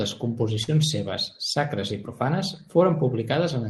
composicions seves, sacres i profanes, foren publicades en